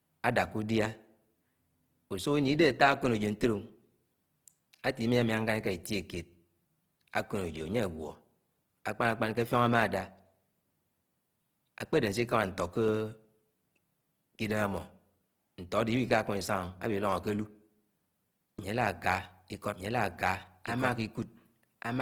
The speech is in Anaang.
ádáká údia úsúkiñi idẽke áfaa ákónéjo ntété átimiamía nkãnikã ìtiokéed ákónejo añye ágúo Ákpánákpan ke áffiong amada, ákpedé anókama ntó ke idém ámo ntó ádé ìwikáma ìsáñga áwilongo ke allu Añye álákà ìkod ámákikùd